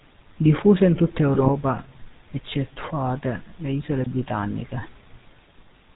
Diffuso in tutta Europa eccettuate le isole Britanniche.